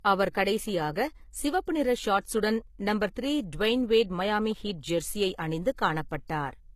அவர் கடைசியாக சிவப்பு நிற ஷார்ட்ஸுடன் number three Dwyane Wade Miami Heat ஜெர்சியை அணிந்து காணப்பட்டார்.